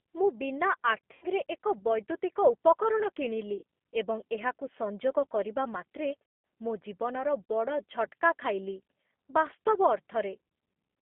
ମୁଁ ବିନା ଆର୍ଥିଙ୍ଗରେ ଏକ ବୈଦ୍ୟୁତିକ ଉପକରଣ କିଣିଲି ଏବଂ ଏହାକୁ ସଂଯୋଗ କରିବା ମାତ୍ରେ ମୋ ଜୀବନର ବଡ଼ ଝଟ୍‌କା ଖାଇଲି, ବାସ୍ତବ ଅର୍ଥରେ ।